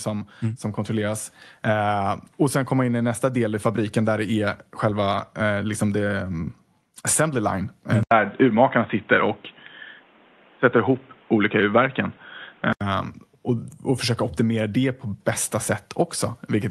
som, mm. som kontrolleras. Eh, och sen kommer man in i nästa del i fabriken där det är själva eh, liksom det, mm, assembly line eh, mm. där urmakarna sitter och sätter ihop olika urverken. Eh, och, och, försöka optimera det på bästa sätt också, vilket